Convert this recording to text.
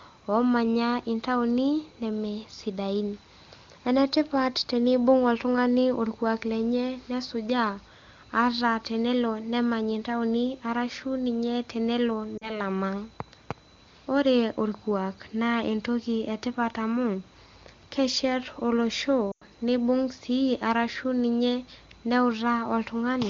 omanya ntauni nemesidain enetipat enibung oltungani orkuak lenye nesujaa aata tenelo nemany ntauni arashu tenelo nelam